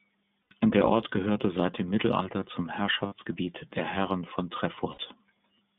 Der Ort gehörte seit dem Mittelalter zum Herrschaftsgebiet der "Herren von Treffurt".